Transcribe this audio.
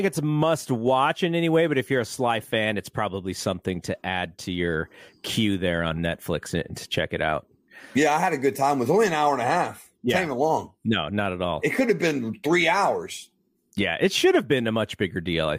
it's must watch in any way, but if you're a Sly fan, it's probably something to add to your queue there on Netflix and to check it out. Yeah, I had a good time. It was only an hour and a half. Yeah. It came along. No, not at all. It could have been three hours. Yeah, it should have been a much bigger deal. I